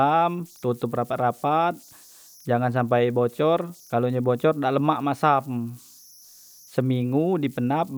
garam totop rapat rapat jangan sampai bocor kalo ye nye bocor dak lemak masam seminggu di penap